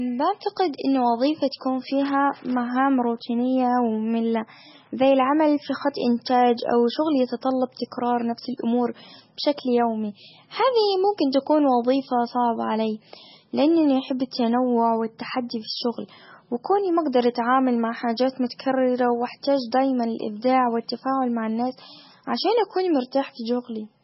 بعتقد انه وظيفة تكون فيها مهام روتينية مملة زي العمل في خط انتاج او شغل يتطلب تكرار نفس الامور بشكل يومي. هذه ممكن تكون وظيفة صعبة علي لانني احب التنوع والتحدي في الشغل وكوني ما اقدر اتعامل مع حاجات متكررة واحتاج دايما الابداع والتفاعل مع الناس عشان اكون مرتاح في شغلي.